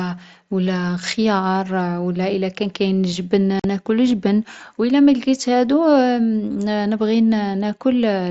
ولا خيار و لا الا كان كاين الجبن ناكل الجبن، و الاما لقيتش هادو، نـ نبغي نـ ناكل